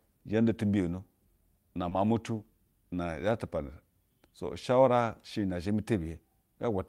zhe nsa ti mbiyono na miauj mu tu na zhe tu pana. So, ushawura she iyi ne theme tebiya ha agwatana